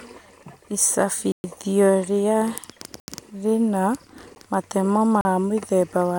icabithio rĩu rĩna matemo ma mũthemba wa